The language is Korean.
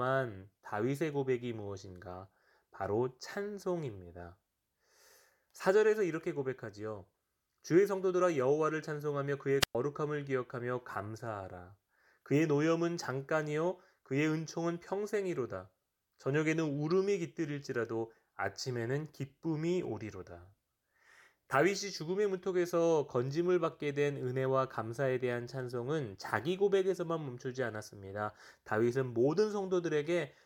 경험한 다윗의 고백이 무엇인가? 바로 찬송입니다. 사절에서 이렇게 고백하지요. 주의 성도들아 여호와를 찬송하며 그의 거룩함을 기억하며 감사하라. 그의 노염은 잠깐이요 그의 은총은 평생이로다. 저녁에는 울음이 깃들일지라도 아침에는 기쁨이 오리로다. 다윗이 죽음의 문턱에서 건짐을 받게 된 은혜와 감사에 대한 찬송은 자기 고백에서만 멈추지 않았습니다. 다윗은 모든 성도들에게